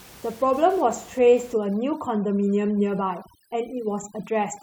the problem was traced to a new condominium nearby and it was addressed